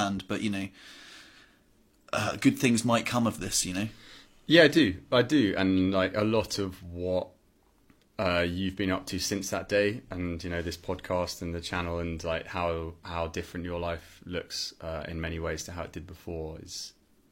planned, but you know, uh, good things might come of this, you know? Yeah, I do. I do, and like a lot of what uh, you've been up to since that day, and you know this podcast and the channel, and like how how different your life looks uh, in many ways to how it did before is.